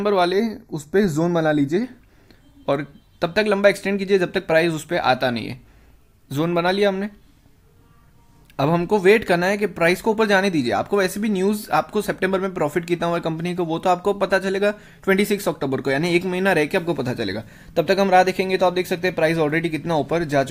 वाले उस पर जोन बना लीजिए और तब तक लंबा एक्सटेंड कीजिए जब तक प्राइस उस पर आता नहीं है जोन बना लिया हमने अब हमको वेट करना है कि प्राइस को ऊपर जाने दीजिए आपको वैसे भी न्यूज़ आपको सितंबर में प्रॉफिट कितना हुआ कंपनी को वो तो आपको पता चलेगा 26 अक्टूबर को यानी एक महीना रह के आपको पता चलेगा तब तक हम राह देखेंगे तो आप देख सकते हैं प्राइस ऑलरेडी कितना ऊपर जा